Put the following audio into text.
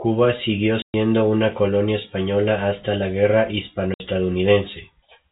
Cuba siguió siendo una colonia española hasta la Guerra hispano-estadounidense.